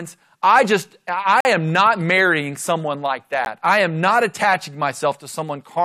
I just, I am not marrying someone like that. I am not attaching myself to someone